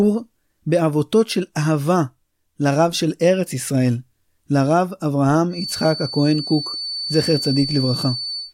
בעבותות של אהבה לרב של ארץ ישראל, לרב אברהם יצחק הכהן קוק, זכר צדיק לברכה.